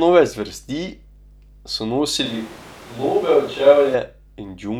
nove zvrsti so nosili nobel čevlje in